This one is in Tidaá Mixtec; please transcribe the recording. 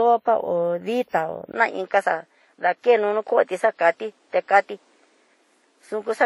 sopa ho ditá na iin casa dakeno no koti xakati tekati xuku